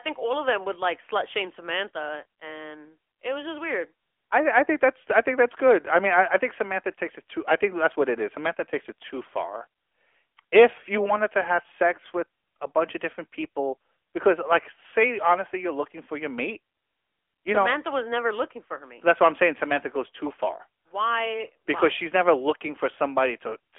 think all of them would like slut shame Samantha, and it was just weird. I I think that's I think that's good. I mean, I, I think Samantha takes it too. I think that's what it is. Samantha takes it too far. If you wanted to have sex with a bunch of different people, because like say honestly, you're looking for your mate, you know, Samantha was never looking for mate. That's what I'm saying. Samantha goes too far Why? because why? she's never looking for somebody to